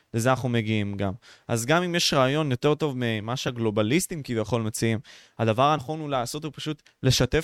לזה אנחנו מגיעים גם. אז גם אם יש רעיון יותר טוב ממה שהגלובליסטים כביכול מציעים, הדבר הנכון הוא לעשות הוא פשוט לשתף